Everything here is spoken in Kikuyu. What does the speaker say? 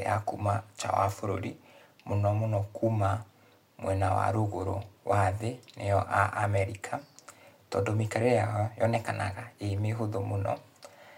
ya kuuma nja wa bũrũri, mũno mũno kuuma mwena wa rũgũrũ wa thĩ nĩyo a America tondũ mĩikarĩre yao yonekanaga ĩĩ mĩhũthũ mũno.